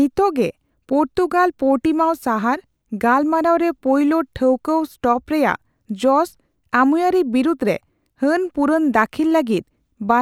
ᱱᱤᱛᱚᱜ ᱜᱮ, Portugal Portimao ᱥᱟᱦᱟᱨ, ᱜᱟᱞᱢᱟᱨᱟᱣ ᱨᱮ ᱯᱳᱭᱞᱳ ᱴᱷᱟᱹᱣᱠᱟᱣ ᱥᱴᱚᱯ ᱨᱮᱭᱟᱜ ᱡᱚᱥ, ᱟᱹᱢᱩᱭᱟᱨᱤ ᱵᱤᱨᱩᱫ ᱨᱮ ᱦᱟᱹᱱᱯᱩᱨᱩᱱ ᱫᱟᱹᱠᱷᱤᱞ ᱞᱟᱹᱜᱤᱫ